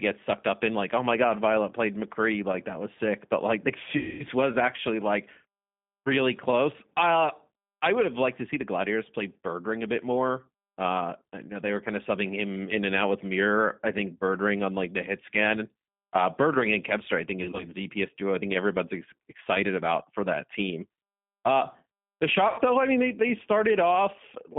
gets sucked up in like, oh my god, Viol2t played McCree, like that was sick. But like the series was actually like really close. Uh I would have liked to see the Gladiators play Birdring a bit more. Uh I know they were kind of subbing him in and out with Mirror. I think Birdring on like the hit scan. Uh Birdring and Kevster, I think, is like the DPS duo I think everybody's excited about for that team. Uh the shock, though, I mean, they they started off